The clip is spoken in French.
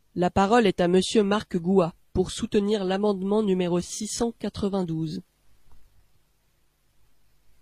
La parole est à Monsieur Marc Goua, pour soutenir l’amendement numéro six cent quatre-vingt-douze.